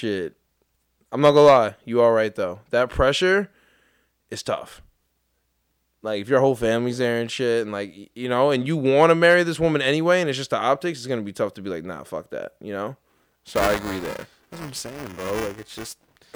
shit. I'm not gonna lie, you all right though. That pressure is tough like if your whole family's there and shit and like you know and you want to marry this woman anyway and it's just the optics it's gonna be tough to be like nah fuck that you know so i agree there that's what i'm saying bro like it's just